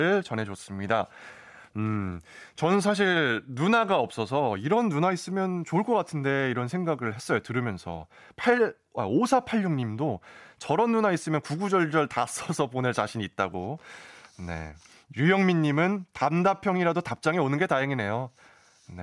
전해줬습니다. 음, 저는 사실 누나가 없어서 이런 누나 있으면 좋을 것 같은데 이런 생각을 했어요. 들으면서. 8, 아, 5486님도 저런 누나 있으면 구구절절 다 써서 보낼 자신이 있다고. 네. 유영민님은 담답형이라도 답장이 오는 게 다행이네요.